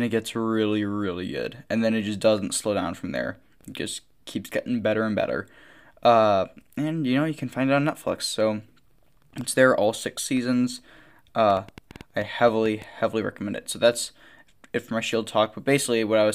it gets really, really good, and then it just doesn't slow down from there. It just keeps getting better and better. Uh, and you know, you can find it on Netflix. So it's there all six seasons. Uh, I heavily, heavily recommend it. So that's it for my Shield talk. But basically, what I was